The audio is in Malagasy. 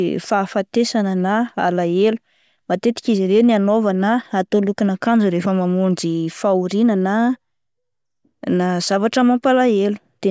fahafatesana na alahelo, matetika izy ireny anaovana atao lokona akanjo rehefa mamonjy fahoriana na-na zavatra mampalahelo, de